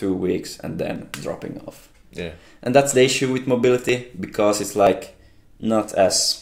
weeks and then dropping off. Yeah and that's the issue with mobility because it's like not as